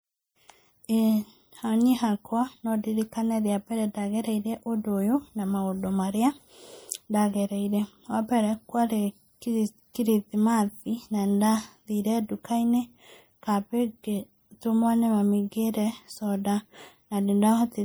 Ĩĩ ha niĩ hakwa no ndirikane rĩa mbere ndagereire ũndũ ũyũ, na maũndũ marĩa ndagereire. Wa mbere, kwarĩ kirithimathi na nĩndathire nduka-inĩ kambĩ, ngĩtũmwo nĩ mami ngĩre conda, na nĩndahotire